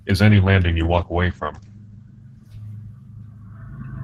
is any landing you walk away from.